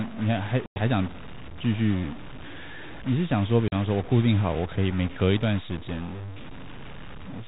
你还还想继续？你是想说，比方说我固定好，我可以每隔一段时间